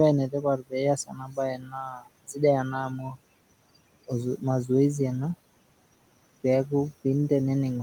paa enetipat peeas ena baye naa esidai amu mazoezi ana peaku piinteneng'